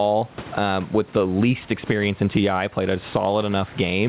Paul um, with the least experience in TI played a solid enough game.